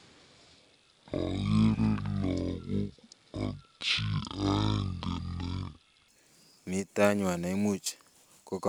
okere lagok ak chii aenge nemii tainywan neimuch